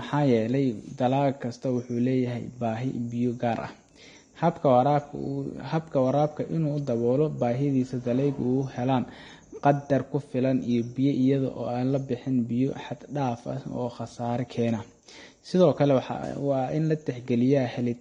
maxaa yeelay dalag kasta wuxuu leeyahay baahi biyo oo gaar ah. Habka waraabka waa in uu daboolaa baahidaas si dalagyadu u helaan qadar ku filan oo biyo ah iyadoo aan la bixin biyo xad dhaaf ah oo khasaare keena. Sidoo kale, waa in la tixgeliyo helitaanka